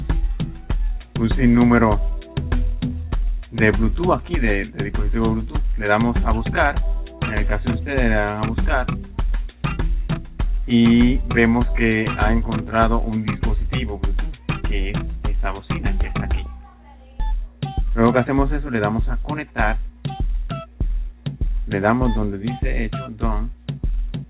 un sinnúmero de Bluetooth aquí, de, dispositivo Bluetooth. Le damos a buscar, en el caso de ustedes le dan a buscar y vemos que ha encontrado un dispositivo Bluetooth que es esta bocina que está aquí. Luego que hacemos eso, le damos a conectar. Le damos donde dice hecho done